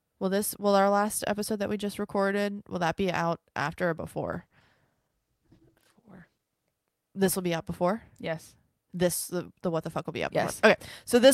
will this will our last episode that we just recorded will that be out after or before? Before. This will be out before. Yes this the, the what the fuck will be up yes. Before. okay so this